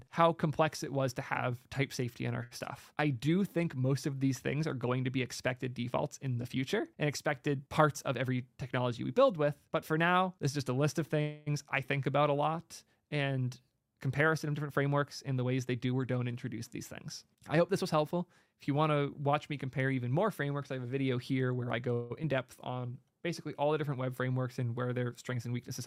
how complex it was to have type safety in our stuff. I do think most of these things are going to be expected defaults in the future and expected parts of every technology we build with. But for now, this is just a list of things I think about a lot and comparison of different frameworks and the ways they do or don't introduce these things. I hope this was helpful. If you want to watch me compare even more frameworks, I have a video here where I go in depth on basically all the different web frameworks and where their strengths and weaknesses